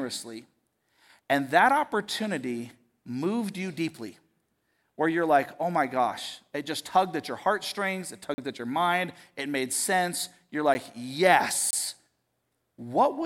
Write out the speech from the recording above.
generously, and that opportunity moved you deeply, where you're like, oh my gosh, it just tugged at your heartstrings, it tugged at your mind, it made sense. You're like, yes. What